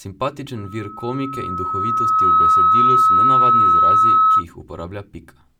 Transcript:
Simpatičen vir komike in duhovitosti v besedilu so nenavadni izrazi, ki jih uporablja Pika.